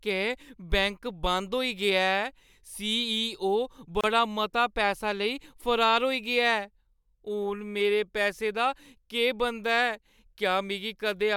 के bank बंद होई गेआ ऐ ते सी.ई.ओ बड़ा मता पैसा लेई फरार होई गेआ ऐ, हून मेरे पैसे दा केह् बनदा ऐ? क्या मिगी कदें